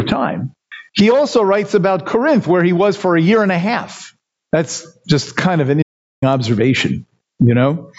of time. He also writes about Corinth, where he was for a year and a half. That's just kind of an observation, you know?